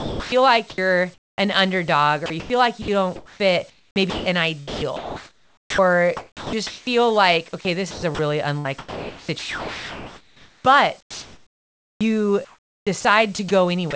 you feel like you're an underdog or you feel like you don't fit maybe an ideal or you just feel like okay this is a really unlikely situation but you decide to go anyway